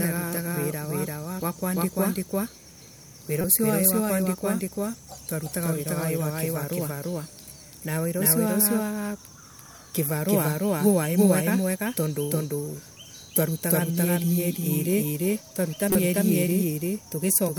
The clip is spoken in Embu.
narutaga wira wa kuandikwa. Wira ucio wa kuandikwa. twarutaga wira wa ii wa kivarua na wira ucio wa kivarua guo waii mwega tondu twarutaga mieri iiri twaruta mieri iire tugicoka